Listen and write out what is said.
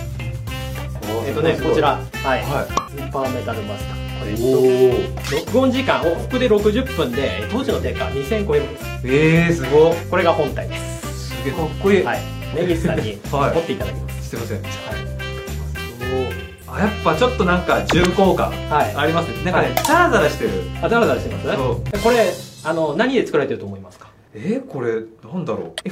えっ、とねこちら、はい、はい、スーパーメタルマスターね録音時間往復で60分で当時の定価2000超ええー、すごこれが本体ですすげえかっこいい、はい、根岸さんに 持っていただきます、はい、すいません、はいあやっぱちょっとなんか重厚感ありますね、はい、なんかね、はい、ザラザラしてるあザラザラしてますねこれあの何で作られてると思いますかえー、これなんだろうえ